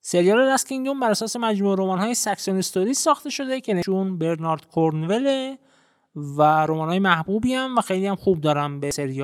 سریال لست کینگدوم بر اساس مجموعه رومان های سکسون استوری ساخته شده که نویسندهشون برنارد کورنوله و رومان های محبوبی هم و خیلی هم خوب دارم به سریال